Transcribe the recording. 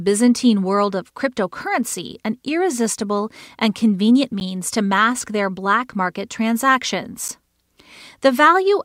Byzantine world of cryptocurrency an irresistible and convenient means to mask their black market transactions. The value